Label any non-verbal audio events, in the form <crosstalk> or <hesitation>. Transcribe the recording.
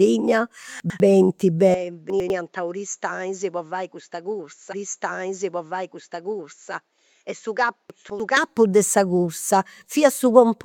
sardigna benint <hesitation> beniant a Aristanis po fai custa cursa. E su capu, su capu de sa cursa fiat su